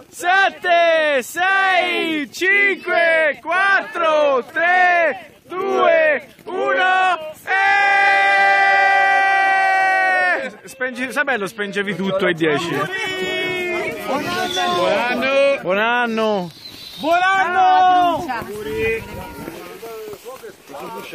7! 6! 5! 4! 3! 2! 1! E... Spengi... bello spengevi tutto ai 10. Buon anno! Buon, anno! Buon anno!